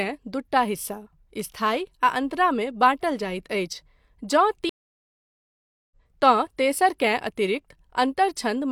दूटा हिस्सा स्थायी आ अन्तरा मे बाँटल जाइत अछि, जँ तीन तँ तेसरकेँ अतिरिक्त अन्तर छन्द